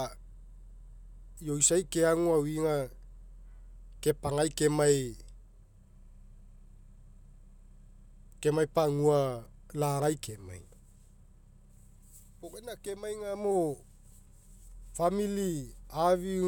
ioisi keagu auga kepagai. Kemai, kemai pagua lagai kema. Gaina keniai agamo famili afiguguai